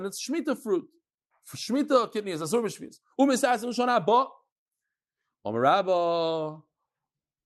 it's Shemitah fruit. For Shemitah, Kitnius, Asur B'Shviz. Umisas Rosh Hashanah, ba. Omer Rabba.